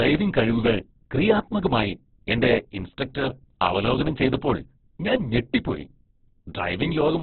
Driving കഴിവുകൾ ക്രിയാത്മകമായി എന്റെ ഇൻസ്ട്രക്ടർ അവലോകനം ചെയ്തപ്പോൾ ഞാൻ ഞെട്ടിപ്പോയി. ഡ്രൈവിംഗ്